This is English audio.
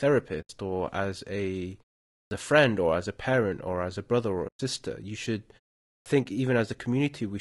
therapist or as a a friend or as a parent or as a brother or sister. You should think even as a community we